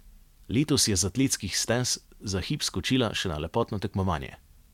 Letos je z atletskih stez za hip skočila še na lepotno tekmovanje.